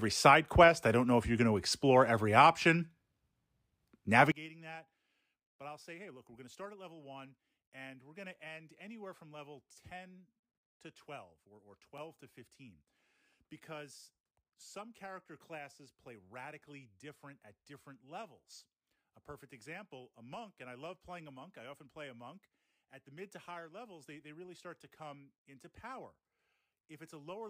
every side quest. I don't know if you're going to explore every option, navigating that. But I'll say, hey, look, we're going to start at level one and we're going to end anywhere from level 10 to 12 or, or 12 to 15 because some character classes play radically different at different levels. A perfect example, a monk, and I love playing a monk. I often play a monk at the mid to higher levels, they, they really start to come into power. If it's a lower